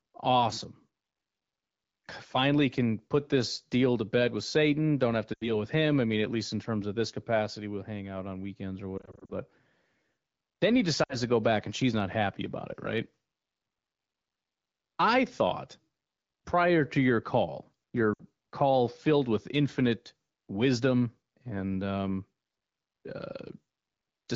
awesome. Finally, can put this deal to bed with Satan. Don't have to with him. I mean, at least in terms of this capacity, we'll hang out on weekends or whatever. But then he decides to go back, and she's not happy about it, right? I thought prior to your call, your call filled with infinite wisdom and um, uh,